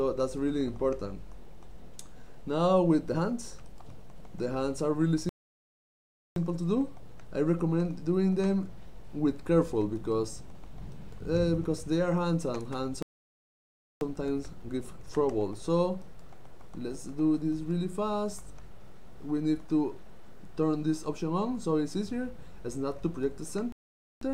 so that's really important now with the hands the hands are really simple to do I recommend doing them with careful because uh, because they are hands and hands sometimes give trouble so let's do this really fast we need to turn this option on so it's easier it's not to project the center